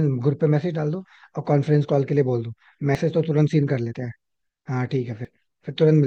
group पे message डाल दो और कॉन्फ्रेंस कॉल के लिए बोल दो मैसेज तो तुरंत सीन कर लेते हैं हाँ ठीक है फिर फिर तुरंत